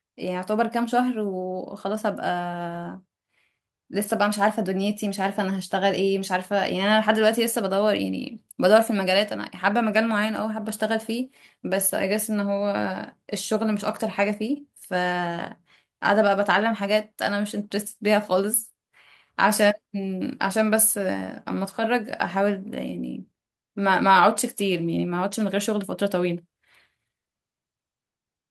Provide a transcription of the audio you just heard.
يعني يعتبر كام شهر وخلاص هبقى لسه بقى مش عارفة دنيتي مش عارفة انا هشتغل ايه مش عارفة يعني انا لحد دلوقتي لسه بدور يعني بدور في المجالات انا حابة مجال معين او حابة اشتغل فيه بس اجس ان هو الشغل مش اكتر حاجة فيه ف قاعدة بقى بتعلم حاجات انا مش انترستد بيها خالص عشان عشان بس آه، اما اتخرج احاول يعني ما ما اقعدش كتير يعني ما اقعدش من غير شغل فترة طويلة